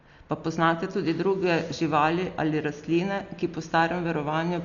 Pa poznate tudi druge živali ali rastline, ki po starem verovanju